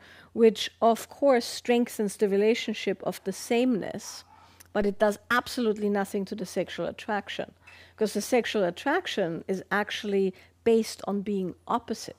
which of course strengthens the relationship of the sameness but it does absolutely nothing to the sexual attraction because the sexual attraction is actually based on being opposite.